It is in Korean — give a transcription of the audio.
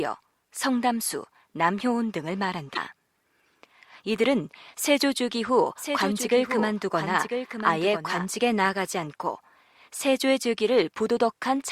성담수, 남효운 등을 말한다. 이들은 세조 주기 후 관직을 그만두거나 아예 관직에 나가지 않고 세조의 주기를 부도덕한